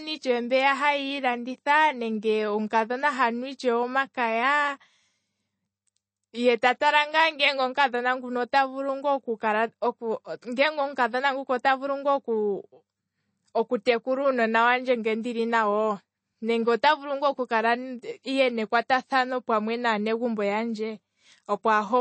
itshewe mbeya haya ilanditha, nenge omukadhona hanu itshewe omakaya, he ta tala ngaa ngeenge omukadhona ngono, ngeenge omukadhona ngoka ota vulu ngaa oku tekula uunona wandje nge ndili nawo, nenge ota vulu ngaa oku kala yena ekwatathano pamwe naa negumbo yandje, opo a